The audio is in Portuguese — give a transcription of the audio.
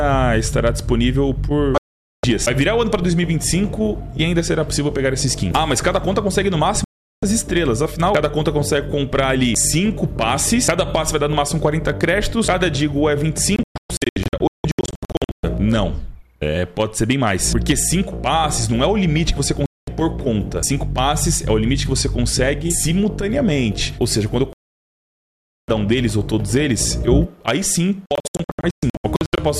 estará disponível por mais dias. Vai virar o ano para 2025 e ainda será possível pegar esse skin. Ah, mas cada conta consegue no máximo estrelas. Afinal, cada conta consegue comprar ali 5 passes. Cada passe vai dar no máximo 40 créditos. Cada digo é 25, ou seja, 8 digos por conta. Não. É, pode ser bem mais. Porque cinco passes não é o limite que você consegue por conta. Cinco passes é o limite que você consegue simultaneamente. Ou seja, quando eu cada um deles ou todos eles, eu aí sim posso comprar mais cinco. Uma coisa que eu já posso